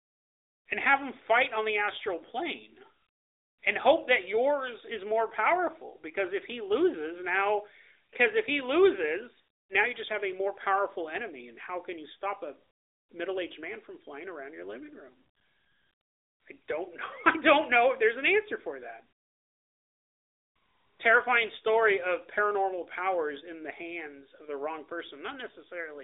and have them fight on the astral plane and hope that yours is more powerful because if he loses now because if he loses now you just have a more powerful enemy and how can you stop a middle-aged man from flying around your living room i don't know i don't know if there's an answer for that terrifying story of paranormal powers in the hands of the wrong person. Not necessarily